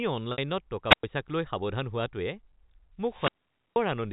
অনলাইনত টকা-পইচাক লৈ সাৱধান হোৱাটোৱে আনন্দিত